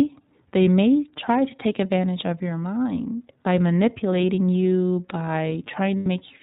they may try to take advantage of your mind by manipulating you, by trying make you